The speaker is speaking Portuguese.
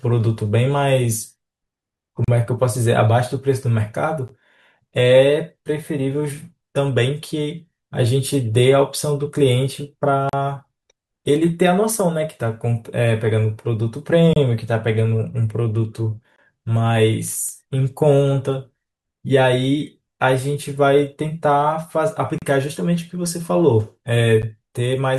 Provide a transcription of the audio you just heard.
produto bem mais como é que eu posso dizer, abaixo do preço do mercado, é preferível ju- também que a gente dê a opção do cliente para ele ter a noção, né, que está pegando um produto premium, que está pegando um um produto mais em conta. E aí a gente vai tentar faz- aplicar justamente o que você falou, é, ter mais